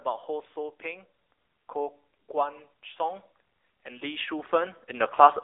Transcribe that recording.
about Ho Sou Ping Koh Guan Song and Lee Shu Fen in the class